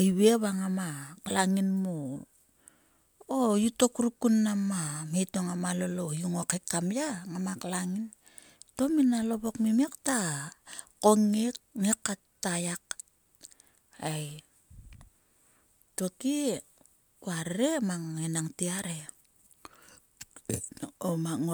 va ngama klang ngin mo itok ruk kun mnam a mhe to ngama lol o hi ngo khek kam yah. Ngama klang ngin to nginalo vok ngima ya. Ngime kta kongek nginalo vok ngime kta ya kat ei. Tokhe kua rere mang te arhe. Ngor